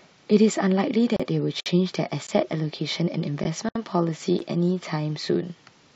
it is unlikely that they will change their asset allocation and investment policy any time soon